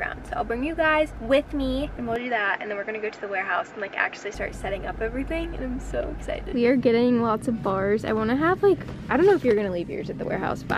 around so I'll bring you guys with me and we'll do that and then we're gonna go to the warehouse and like actually start setting up everything and I'm so excited we are getting lots of bars I want to have like I don't know if you're you're gonna leave yours at the warehouse, but